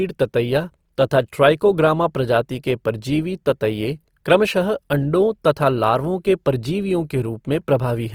ततैइया तथा ट्राइकोग्रामा प्रजाति के परजीवी ततैइए क्रमशः अण्डों तथा लार्वों के परजीवियों के रूप में प्रभावी